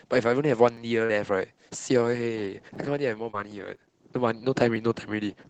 but if I only have one year left right siao eh I cannot only have more money what no one no time already no time already